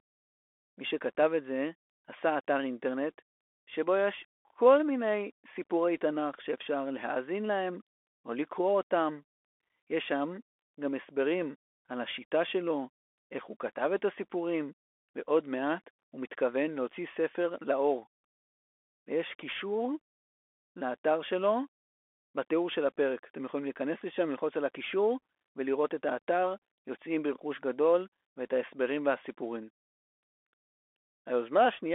מי שכתב את זה עשה אתר אינטרנט, שבו יש כל מיני סיפורי תנ"ך שאפשר להאזין להם או לקרוא אותם. יש שם גם הסברים על השיטה שלו, איך הוא כתב את הסיפורים, ועוד מעט הוא מתכוון להוציא ספר לאור. ויש קישור לאתר שלו בתיאור של הפרק. אתם יכולים להיכנס לשם, ללחוץ על הקישור ולראות את האתר, יוצאים ברכוש גדול, ואת ההסברים והסיפורים. היוזמה השנייה